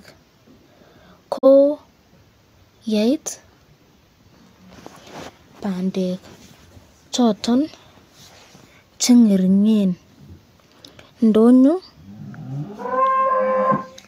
ko yeit pandek choton chengeringen ndonyo